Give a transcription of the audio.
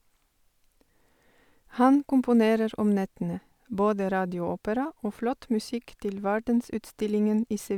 Han komponerer om nettene - både radioopera og flott musikk til verdensutstillingen i